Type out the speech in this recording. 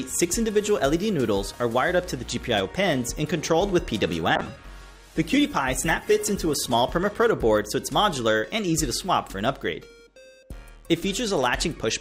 six individual LED noodles are wired up to the GPIO pins and controlled with PWM. The QT Py snap fits into a small Perma-Proto board so it's modular and easy to swap for an upgrade. It features a latching push